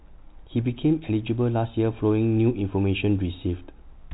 he became eligible last year following new information received